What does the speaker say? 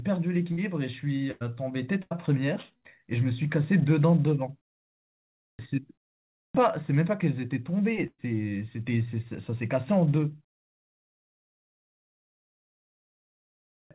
perdu l'équilibre et je suis euh, tombé tête la première et je me suis cassé deux dents de devant. c'est pas c'est même pas qu'elles étaient tombées, c'est c'était c'est- ça s'est cassé en deux.